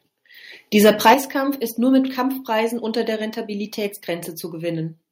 Dieser Preiskampf ist nur mit Kampfpreisen unter der Rentabilitätsgrenze zu gewinnen.